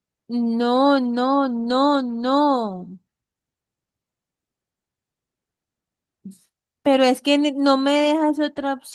No, no, no, no. Pero es que ne- no me dejas otra